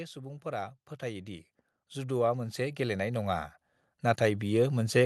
सुबुंफोरा फोथायोदि जुद'आ मोनसे गेलेनाय नङा, नाथाय बियो मोनसे